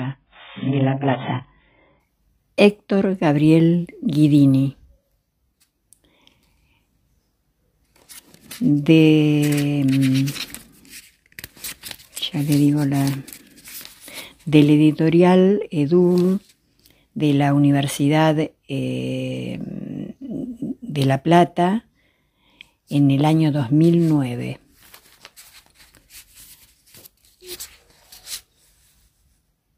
de La Plata, Héctor Gabriel Guidini. De mm, le digo la del editorial EDUM de la Universidad eh, de La Plata en el año 2009.